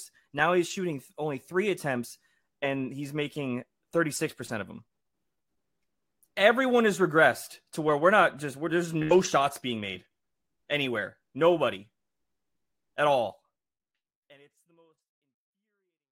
Now he's shooting only three attempts and he's making 36% of them. Everyone is regressed to where we're not just where there's no shots being made anywhere. Nobody at all. And it's the most infuriating